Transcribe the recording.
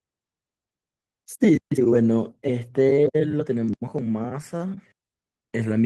Sí, sí, sí, bueno, este lo tenemos con masa. Es la